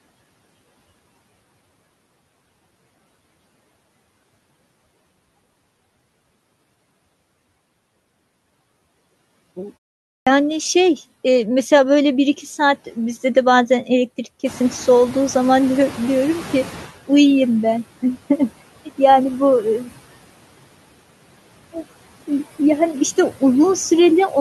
Yani şey e, mesela böyle bir iki saat bizde de bazen elektrik kesintisi olduğu zaman diyor- diyorum ki uyuyayım ben. Yani bu e, yani işte uzun süreli